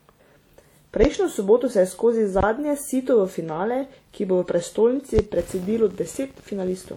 Prejšnjo soboto se je skozi zadnje sito v finale, ki bo v prestolnici, precedilo deset finalistov.